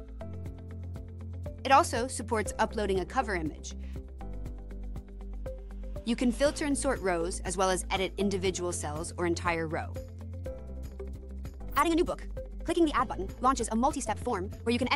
It also supports uploading a cover image. You can filter and sort rows, as well as edit individual cells or entire row. Adding a new book, clicking the Add button launches a multi-step form where you can